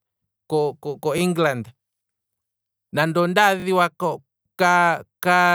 ko- ko england, nande ondaa dhiwa kaa- kaa-